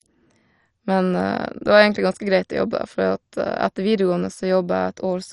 Men det var egentlig ganske greit å jobbe, fordi at etter videregående så jobba jeg et år